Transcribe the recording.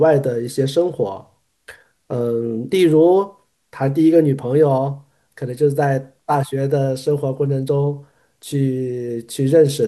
外的一些生活，嗯，例如谈第一个女朋友，可能就是在大学的生活过程中去去认识